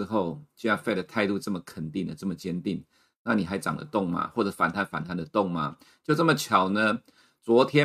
后，居然 Fed 态度这么肯定的、这么坚定，那你还涨得动吗？或者反弹反弹的动吗？就这么巧呢，昨天